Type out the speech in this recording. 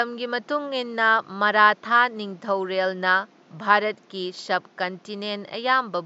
ꯃꯇꯝꯒꯤ ꯃꯇꯨꯡ ꯏꯟꯅ ꯃꯔꯥꯊꯥ ꯅꯤꯡꯊꯩꯔꯦꯜꯅ ꯚꯥꯔꯠꯀꯤ ꯁꯕ ꯀꯟꯇꯤꯅꯦꯟ ꯑꯌꯥꯝꯕꯕꯨ